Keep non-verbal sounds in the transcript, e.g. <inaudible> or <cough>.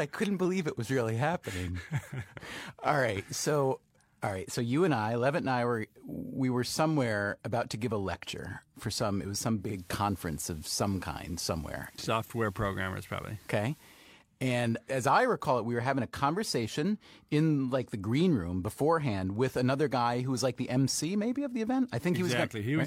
I couldn't believe it was really happening. <laughs> all right. So, all right. So you and I, Levitt and I were, we were somewhere about to give a lecture for some, it was some big conference of some kind somewhere. Software programmers, probably. Okay. And as I recall it, we were having a conversation in like the green room beforehand with another guy who was like the MC maybe of the event. I think exactly. he was exactly. He was